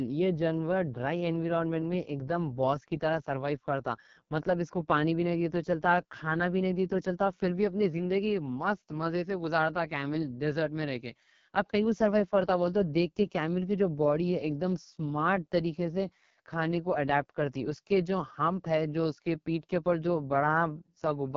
یہ جانور ڈرائی انویرونمنٹ میں اکدم باس کی طرح سروائیو کرتا ہے۔ مطلب اس کو پانی بھی نہیں دیے تو چلتا، کھانا بھی نہیں دیے تو چلتا، پھر بھی اپنی زندگی مست مزے سے گزارتا ہے کیمل ڈیزرٹ میں رہ کے۔ اب کیوں وہ سروائیو کرتا بولتا؟ دیکھ کے کیمل کی جو باڈی ہے، اکدم سمارٹ طریقے سے کھانے کو اڈاپٹ کرتی۔ اس کے جو ہمپ ہے، جو اس کے پیٹ کے پر بڑا سا